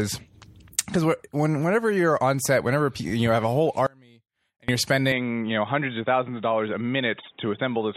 because when whenever you're on set, whenever you have a whole you're spending you know hundreds of thousands of dollars a minute to assemble this